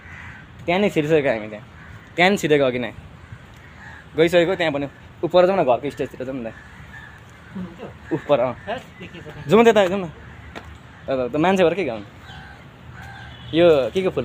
त्यहाँ नै छिरिसक्यो हामी त्यहाँ त्यहाँ नि छिरेको अघि नै गइसकेको त्यहाँ पनि उप जाउँ न घरको स्टेजतिर जाउँ न उपर अँ जाउँ त्यता जाउँ न त मान्छेबाट के गाउँ यो के को फुल